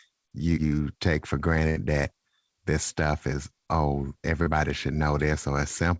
you, you take for granted that this stuff is, oh, everybody should know this or it's simple,